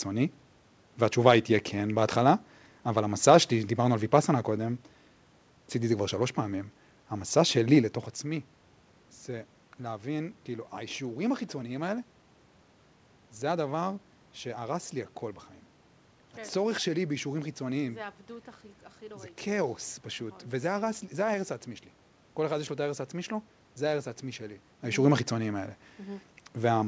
חיצוני, והתשובה היא תהיה כן בהתחלה, אבל המסע שלי, דיברנו על ויפאסנה קודם, עשיתי את זה כבר שלוש פעמים, המסע שלי לתוך עצמי, זה להבין, כאילו, האישורים החיצוניים האלה, זה הדבר שהרס לי הכל בחיים. כן. הצורך שלי באישורים חיצוניים. זה עבדות הכי, נוראית. זה כאוס פשוט, נכון. וזה הרס, זה ההרס העצמי שלי. כל אחד יש לו את ההרס העצמי שלו, זה ההרס העצמי שלי, האישורים החיצוניים האלה. והמסע